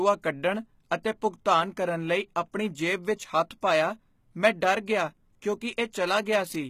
ਕੱਢਣ ਅਤੇ ਭੁਗਤਾਨ ਕਰਨ ਲਈ ਆਪਣੀ ਜੇਬ ਵਿੱਚ ਹੱਥ ਪਾਇਆ। ਮੈਂ ਡਰ ਗਿਆ ਕਿਉਂਕਿ ਇਹ ਚਲਾ ਗਿਆ ਸੀ!